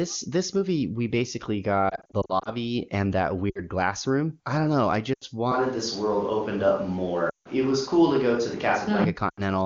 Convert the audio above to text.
this this movie we basically got the lobby and that weird glass room. I don't know, I just wanted this world opened up more. It was cool to go to the Casablanca mm. Continental